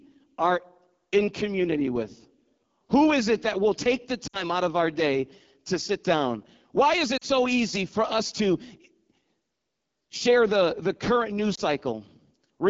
are in community with? Who is it that will take the time out of our day to sit down? Why is it so easy for us to share the, the current news cycle,